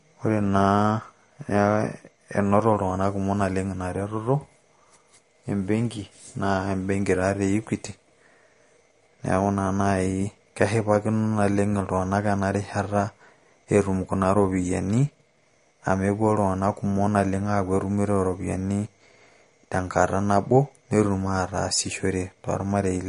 Ore naa ee enoto iltung`anak kumok naleng ina retoto e benki naa ebenki taa doi e Equity naa eshipakino naleng iltung`anak ena rishata etum kuna ropiyiani. Amu epuo naleng iltung`anak kumok aaku etumito irropiyiani te nkata nabo netum aasishore too ilmarei